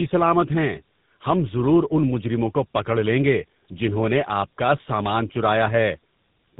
سلامت ہیں۔ ہم ضرور ان مجرموں کو پکڑ لیں گے جنہوں نے آپ کا سامان چرایا ہے۔